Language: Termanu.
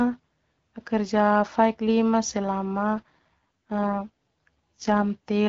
faik lima selama jam telu